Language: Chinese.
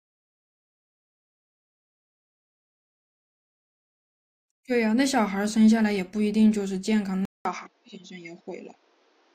对呀，那小孩儿生下来也不一定就是健康的那小孩儿精神也毁了。